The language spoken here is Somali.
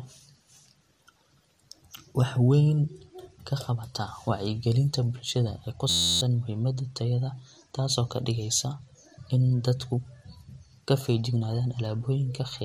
wax weyn ka qabataa wacyigelinta bulshada ee ku saabsan muhiimada tayada taasoo ka dhigaysa inay dadku ka feejignaadaan alaabooyinka